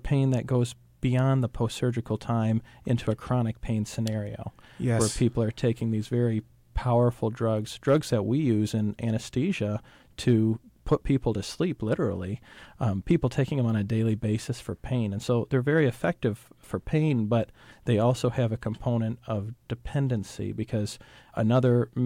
pain that goes beyond the post surgical time into a chronic pain scenario. Yes. Where people are taking these very powerful drugs, drugs that we use in anesthesia to put people to sleep, literally. Um, people taking them on a daily basis for pain. And so they're very effective for pain, but they also have a component of dependency because another